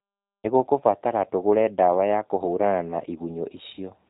Nĩ gũkũbatara tũgũre ndawa ya kũhũrana na igunyũ icio